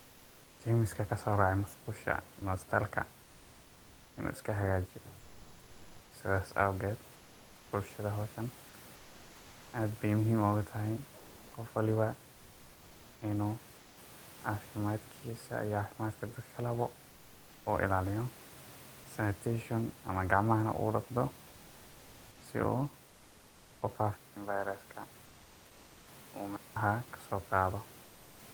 jarmiski kasoo raacay musqusha ama istaalka inuu iska hagaajiyo sidaas awgeed bulshada howshaan aad bay muhiim ugutahay qof waliba inuu caafimaadkiisa iyo caafimaadka dadka kalebo uu ilaaliyo sanitation ama gacmahaba udaqdo siduu ufaafinin viruska uu melaha kasoo qaado.